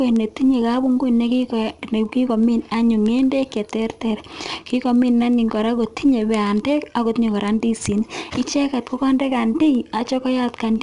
netinye kapungui nekikomiin anyuun ngendek che terter, kikomiin anyun kotinyei bandek ako tinyei kora ndisinik, icheket kokaindee kandin atyo koyat kandin